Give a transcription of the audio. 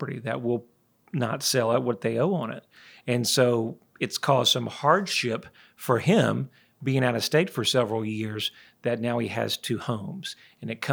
that will not sell at what they owe on it. And so it's caused some hardship for him being out of state for several years that now he has two homes and it